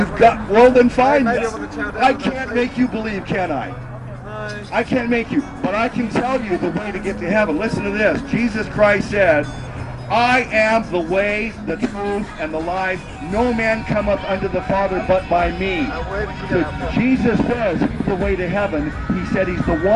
You've got, well then fine. I can't make you believe, can I? I can't make you, but I can tell you the way to get to heaven. Listen to this. Jesus Christ said, I am the way, the truth, and the life. No man cometh unto the Father but by me. So Jesus says the way to heaven. He said he's the one